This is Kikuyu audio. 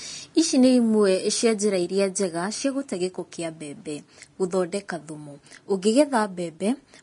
Ici nĩ imwe cia njĩra iria njega, cia gũte gĩko kĩa mbembe. Gũthondeka thumu. Ungĩgetha mbembe,